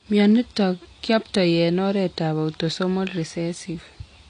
Myonitok kiyoptoi en oret ab autosomal recessive